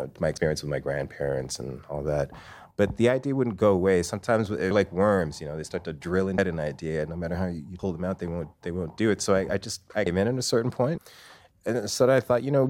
know, my experience with my grandparents and all that. But the idea wouldn't go away. Sometimes they're like worms, you know, they start to drill into head an idea, and no matter how you pull them out, they won't, they won't do it. So I, I just, I gave in at a certain point. And so I thought, you know,